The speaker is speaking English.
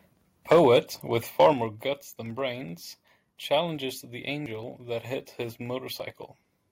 Poet, with far more guts than brains, challenges the Angel that hit his motorcycle.